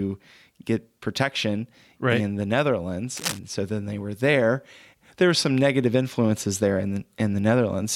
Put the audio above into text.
get protection right. in the Netherlands. And so then they were there. There were some negative influences there in the, in the Netherlands.